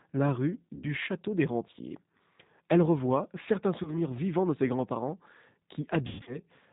la rue du Château des Rentiers. Elle revoit certains souvenirs vivants de ses grands-parents qui habitaient